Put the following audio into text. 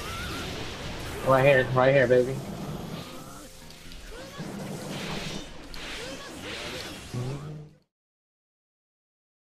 Right here, right here, baby.